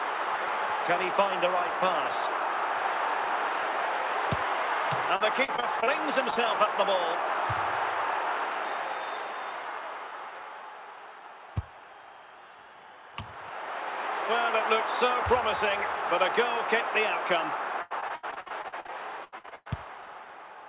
Can he find the right pass? And the keeper flings himself at the ball. Well, it looked so promising, but a goal kept the outcome.